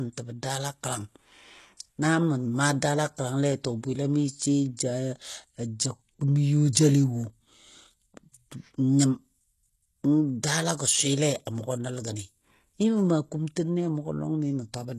daala kəlang. Na mə maa daala kəlangle to bwɨlami sai ja a ja kumɔ yo jale wo. Nyim n daalagɔ swɨle a mʊgɔ nəl gəni. Mi mə maa kumtɨnle a mʊgɔ lɔnmi mə twabɔ